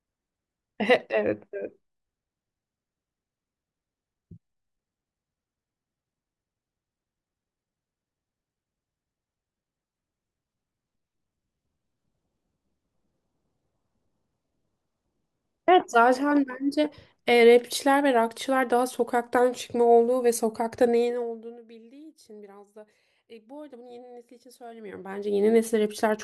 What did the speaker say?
Evet. Evet. Evet zaten bence e, rapçiler ve rockçılar daha sokaktan çıkma olduğu ve sokakta neyin olduğunu bildiği için biraz da e, bu arada bunu yeni nesil için söylemiyorum. Bence yeni nesil rapçiler